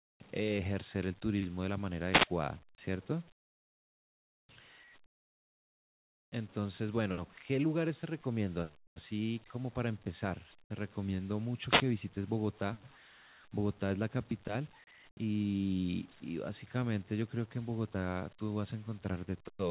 eh, ejercer el turismo de la manera adecuada, ¿cierto? Entonces, bueno, ¿qué lugares te recomiendo? Así como para empezar, te recomiendo mucho que visites Bogotá. Bogotá es la capital y, y básicamente yo creo que en Bogotá tú vas a encontrar de todo,